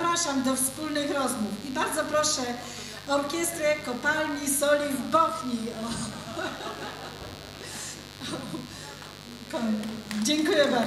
zapraszam do wspólnych rozmów. I bardzo proszę orkiestrę kopalni soli w Bochni. O. Dziękuję